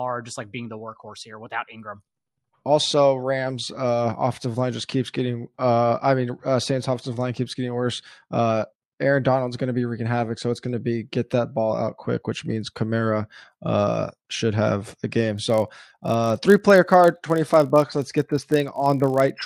just like being the workhorse here without Ingram. Also, Rams uh, offensive line just keeps getting. Uh, I mean, uh, Saints offensive line keeps getting worse. Uh, Aaron Donald's going to be wreaking havoc, so it's going to be get that ball out quick, which means Kamara uh, should have the game. So, uh, three player card, 25 bucks. Let's get this thing on the right